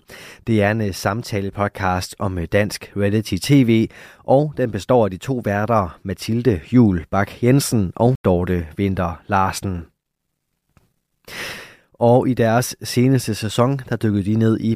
Det er en øh, samtale-podcast om øh, dansk reality-tv, og den består af de to værter, Mathilde Jul Bak Jensen og Dorte Vinter Larsen. Og i deres seneste sæson, der dykkede de ned i